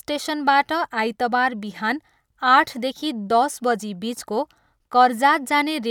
स्टेसनबाट आइतबार बिहान आठदेखि दस बजीबिचको करजात जाने